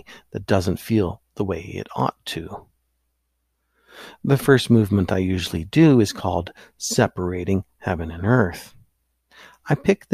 that doesn't feel the way it ought to. The first movement I usually do is called separating heaven and earth. I pick